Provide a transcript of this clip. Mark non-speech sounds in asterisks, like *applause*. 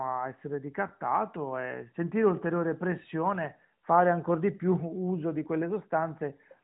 a essere ricattato e sentire ulteriore pressione, fare ancora di più *laughs* uso di quelle sostanze,